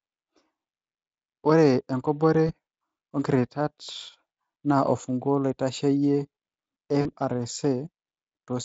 Ore enkobore onkiritat na ofunguo loitasheyie MRSA